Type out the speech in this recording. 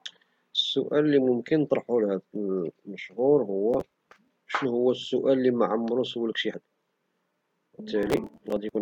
السؤال لي ممكن نطرحو على هد الشخص المشهور هو شنو هو السؤال لي معمر شي حد سولك وبالتالي غادي يكون